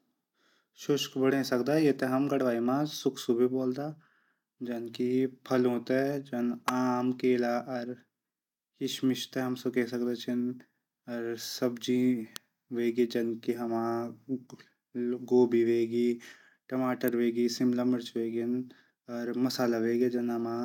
शुष्क बणै सकदा ऐ थे हम गढवाली मा सुकसा भी बुलदा। जन हम फलो थै आम केला किशमिश थै हम सुखै सकदा। जन सब्जी वेगे जन गोबी वेगे टमाटर वेगे शिमला मिर्च वेगेन मसाला वेगे जन